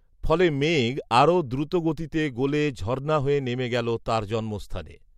ফলে মেঘ আরও দ্রুতগতিতে গলে ঝরণা হয়ে নেমে গেল তার জন্মস্থানে